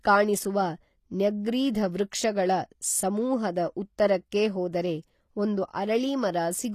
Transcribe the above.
ಕಾಣಿಸುವ ನ್ಯಗ್ರೀಧ ವೃಕ್ಷಗಳ ಸಮೂಹದ ಉತ್ತರಕ್ಕೇ ಹೋದರೆ ಒಂದು ಅರಳೀ ಮರ